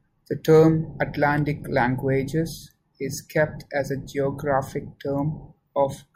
The term "Atlantic languages" is kept as a geographic term of